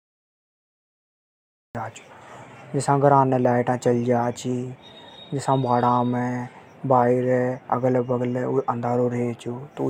जसा लाइट चल जा ची तो